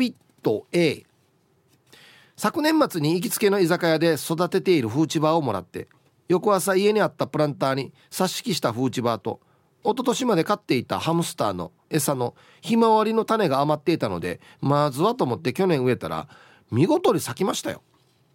びっと A 昨年末に行きつけの居酒屋で育てているフーチバーをもらって翌朝家にあったプランターに挿し木したフーチバーと一昨年まで飼っていたハムスターの餌のひまわりの種が余っていたのでまずはと思って去年植えたら見事に咲きましたよ